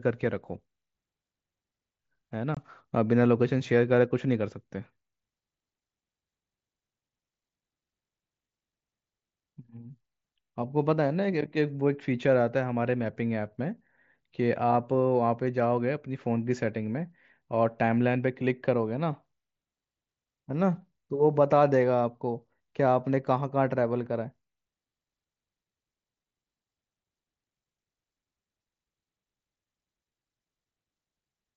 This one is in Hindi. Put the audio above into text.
करके रखो है ना आप बिना लोकेशन शेयर करे कुछ नहीं कर सकते हम्म, आपको पता है ना कि, कि वो एक फीचर आता है हमारे मैपिंग ऐप में कि आप वहाँ पे जाओगे अपनी फ़ोन की सेटिंग में और टाइमलाइन पे क्लिक करोगे ना है ना तो वो बता देगा आपको कि आपने कहाँ कहाँ ट्रैवल करा है